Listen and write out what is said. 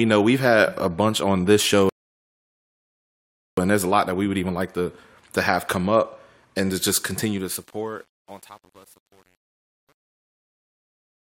know. We've had a bunch on this show, and there's a lot that we would even like to to have come up and to just continue to support on top of us supporting personally, like in our private lives